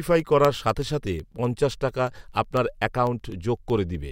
verify করার সাথে সাথে পঞ্চাশ টাকা আপনার একাউন্ট যোগ করে দিবে